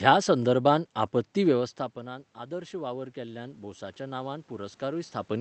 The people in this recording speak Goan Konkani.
ह्या संदर्भांत, आपत्ती वेवस्थापनांत आदर्श वावर केल्ल्यान बोसाच्या नांवान पुरस्कारूय स्थापन केला.